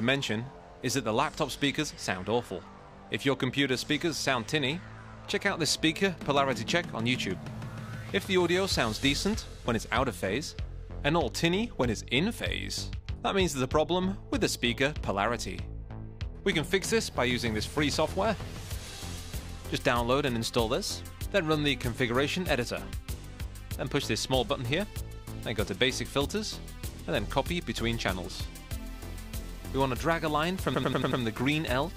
mention is that the laptop speakers sound awful. If your computer speakers sound tinny, check out this speaker polarity check on YouTube. If the audio sounds decent when it's out of phase, and all tinny when it's in phase, that means there's a problem with the speaker polarity. We can fix this by using this free software. Just download and install this, then run the configuration editor. Then push this small button here, then go to basic filters, and then copy between channels. We want to drag a line from the green L